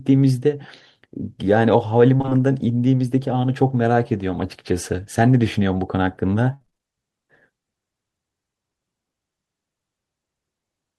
gittiğimizde yani o havalimanından indiğimizdeki anı çok merak ediyorum açıkçası. Sen ne düşünüyorsun bu konu hakkında?